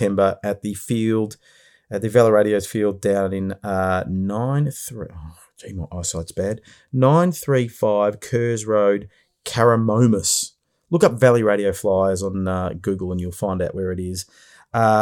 September at the field, at the Valley Radio's field down in uh, 9 3. Oh, gee, my eyesight's bad. 935 Kerrs Road, Karramomus. Look up Valley Radio Flyers on uh, Google and you'll find out where it is. Uh,